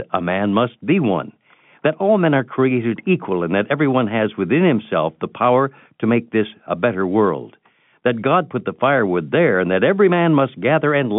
a man must be one. That all men are created equal and that everyone has within himself the power to make this a better world. That God put the firewood there and that every man must gather and